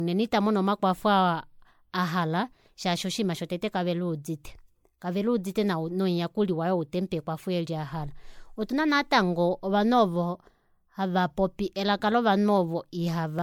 nena itamono omakwafo oo ahala shaashi oshinima shotete kaveluudite kaveluudite nomuyakuli waye outemupe ekwafo eli ahala otuna natango ovanhu ovo hava popi elaka lovanhu ovo